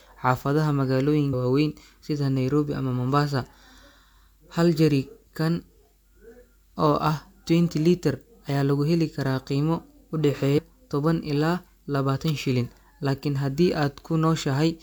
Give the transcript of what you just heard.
xafadaha magaalooyinka waa weyn sida Nairobi ama Mombasa. hal jarikan oo ah 20 liter ayaa lagu heli karaa qeemo udexeya tawan ilaa 20 shilin. Lakin kadi aad kunooshahy